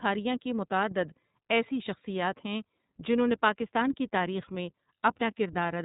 کھاریاں کی متعدد ایسی شخصیات ہیں جنھوں نے پاکستان کی تاریخ میں اپنا کردار